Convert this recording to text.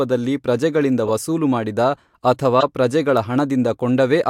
ರೂಪದಲ್ಲಿ ಪ್ರಜೆಗಳಿಂದ ವಸೂಲು ಮಾಡಿದ, ಅಥವಾ ಪ್ರಜೆಗಳ ಹಣದಿಂದ ಕೊಂಡವೇ